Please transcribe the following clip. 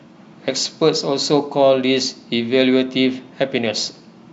experts also call this evaluative happiness